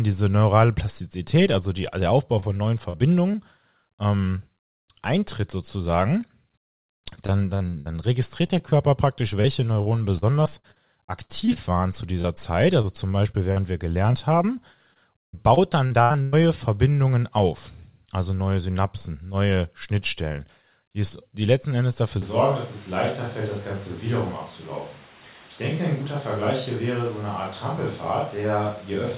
diese neurale Plastizität, also die, der Aufbau von neuen Verbindungen, ähm, eintritt sozusagen, dann, dann, dann registriert der Körper praktisch, welche Neuronen besonders aktiv waren zu dieser Zeit, also zum Beispiel während wir gelernt haben, und baut dann da neue Verbindungen auf, also neue Synapsen, neue Schnittstellen, die, ist, die letzten Endes dafür sorgen, dass es leichter fällt, das Ganze wiederum abzulaufen. Ich denke, ein guter Vergleich hier wäre so eine Art Trampelfahrt, der je öfter er